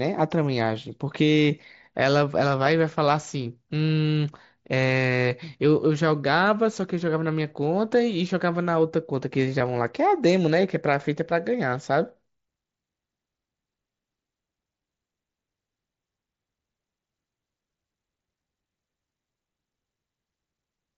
né? A tramanhagem. Porque ela, ela vai e vai falar assim, hum, é, eu, eu jogava, só que eu jogava na minha conta e jogava na outra conta que eles estavam lá. Que é a demo, né? Que é pra, feita pra ganhar, sabe?